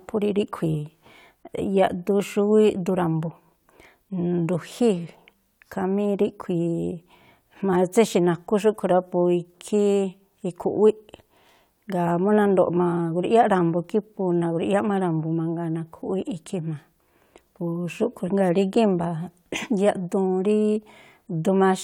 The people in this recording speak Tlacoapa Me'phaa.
naphú rí ríꞌkhui̱, yaꞌduxúwíꞌ duun ra̱mbu̱, ndu̱jíi̱ khamí ríꞌkhui̱, jma̱a tséxi̱ nakhú xúꞌkhui̱ rá, po ikhí i̱khu̱ꞌwíꞌ. Jngáa̱ mú nando̱ꞌ magrui̱ꞌyáꞌ ra̱mbu̱ ikhí, po na̱grui̱ꞌyá má ra̱mbu̱ mangaa na̱khu̱ꞌwíꞌ ikhí jma̱a. Po xúꞌkhui̱, jngáa̱ rígá i̱mba̱ yaꞌduun rí duun